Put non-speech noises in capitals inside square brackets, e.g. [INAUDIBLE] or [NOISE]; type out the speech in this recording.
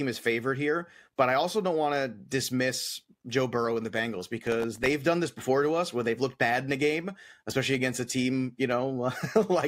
is favored here, but I also don't want to dismiss Joe Burrow and the Bengals because they've done this before to us where they've looked bad in a game, especially against a team, you know, [LAUGHS] like